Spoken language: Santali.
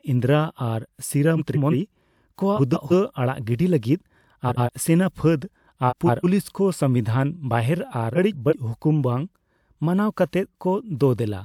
ᱤᱱᱫᱤᱨᱟ ᱟᱨ ᱥᱤᱨᱟᱹ ᱢᱚᱱᱛᱨᱤ ᱠᱚᱣᱟᱜ ᱦᱩᱫᱟᱹ ᱟᱲᱟᱜ ᱜᱤᱰᱤ ᱞᱟᱹᱜᱤᱫ ᱟᱨ ᱥᱮᱱᱟᱯᱷᱟᱹᱫ ᱟᱨ ᱯᱩᱞᱤᱥ ᱠᱚ ᱥᱚᱝᱵᱤᱫᱷᱟᱱ ᱵᱟᱦᱮᱨ ᱟᱨ ᱵᱟᱹᱲᱤᱡ ᱦᱩᱠᱩᱢ ᱵᱟᱝ ᱢᱟᱱᱟᱣ ᱠᱟᱛᱮᱫ ᱠᱚ ᱫᱳᱼᱫᱮᱞᱟ ᱾